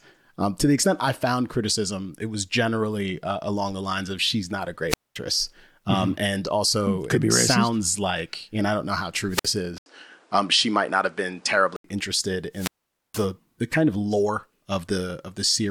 Um, to the extent I found criticism, it was generally uh, along the lines of she's not a great actress um, mm-hmm. and also Could it sounds like, and I don't know how true is, um, she might not have been terribly interested the the kind of lore of the of the series